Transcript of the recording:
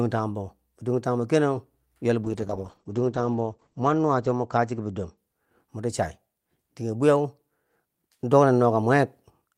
tanghum bo bidom tanghum bo keneu ywel bwiti kabo, bidom tanghum bo mwan nuwa cho mo kachi kibi dom moti chai, dige bwiye doknen noka mwenghe